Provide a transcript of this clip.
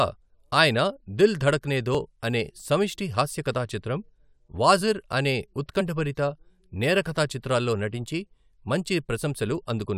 ఆయన 'దిల్ ధడక్నే దో' అనే సమిష్టి హాస్య కథా చిత్రం, 'వాజిర్ ' అనే ఉత్కంఠభరిత నేర కథా చిత్రాల్లో నటించి మంచి ప్రశంసలు అందుకున్నారు.